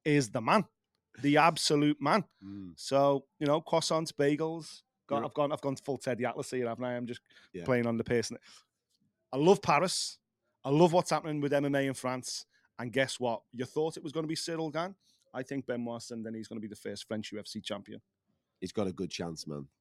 is the man, the absolute man. Mm. So you know, croissants, bagels. Got, I've gone, I've gone full Teddy Atlas here, haven't I? I'm just yeah. playing on the person. I love Paris. I love what's happening with MMA in France. And guess what? You thought it was going to be Ciryl Gane I think Ben and then he's going to be the first French UFC champion. He's got a good chance, man.